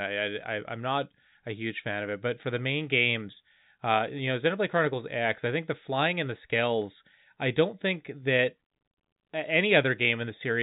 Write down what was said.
I, I I'm not a huge fan of it. But for the main games, uh, you know, Xenoblade Chronicles X, I think the flying and the scales, I don't think that any other game in the series